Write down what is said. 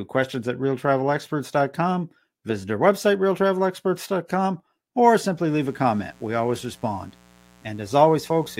questions at realtravelexperts.com, visit our website, realtravelexperts.com, or simply leave a comment. We always respond. And as always, folks,